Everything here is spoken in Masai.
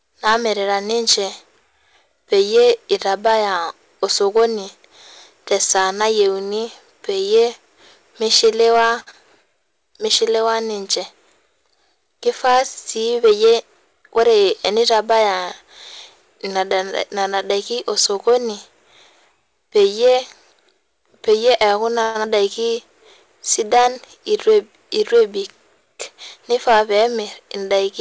namirita ninche peyie itabaya osokoni tesaa nayieuni peyie mishiliwa ninche. Kifaa sii peyie ore tenitabaya nena daiki osokoni peyie eaku nena daiki sidan eitu ebik nifaa pemir indaiki